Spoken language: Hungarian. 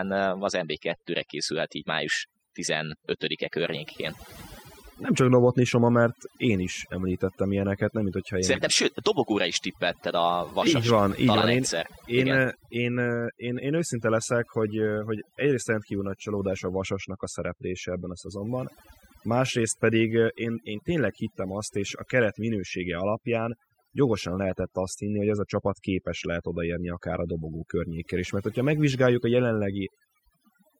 az MB2-re készülhet így május 15-e környékén nem csak Soma, mert én is említettem ilyeneket, nem mint hogyha én... Szerintem, sőt, dobogóra is tippetted a vasas. Így van, így van. Én, Én, én, én, én, én, őszinte leszek, hogy, hogy egyrészt rendkívül nagy csalódás a vasasnak a szereplése ebben a szezonban, másrészt pedig én, én tényleg hittem azt, és a keret minősége alapján jogosan lehetett azt hinni, hogy ez a csapat képes lehet odaérni akár a dobogó környékkel is. Mert hogyha megvizsgáljuk a jelenlegi